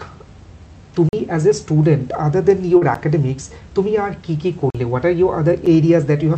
to me as a student other than your academics to me are kiki kole what are your other areas that you have